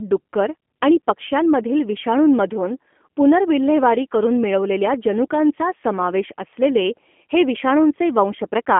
डुक्कर आणि पक्ष्यांमधील विषाणूंमधून, पुनर्विल्हेवारी करून मिळवलेल्या जनुकांचा समावेश असलेले हे विषाणूंचे वंशप्रकार,